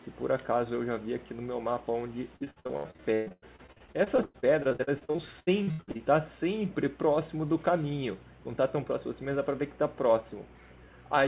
Que por acaso eu já vi aqui no meu mapa onde estão as pedras. Essas pedras elas estão sempre, tá? Sempre próximo do caminho. Não tá tão próximo assim, mas dá pra ver que tá próximo.